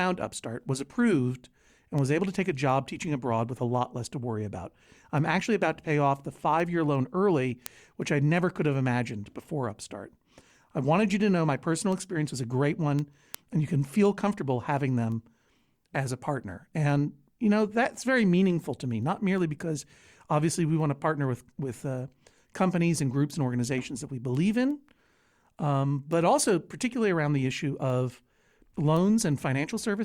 found Upstart, was approved, and was able to take a job teaching abroad with a lot less to worry about. I'm actually about to pay off the five year loan early, which I never could have imagined before Upstart. I wanted you to know my personal experience was a great one, and you can feel comfortable having them as a partner. And you know, that's very meaningful to me, not merely because obviously we want to partner with, with uh, companies and groups and organizations that we believe in, um, but also particularly around the issue of loans and financial